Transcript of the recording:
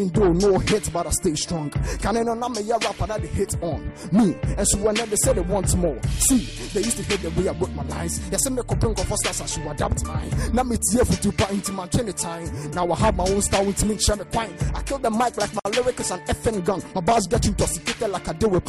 though no hits, but I stay strong. Can I name a rapper that they hit on me? And so when they said they want more, see, they used to hate the way I broke my lines. They I'm a couple of us I you adapt mine. Now me tear for Dubai into my journey time. Now I have my own style with me, share quine. I kill the mic like my lyric is an effing gun. My bars get intoxicated like I deal with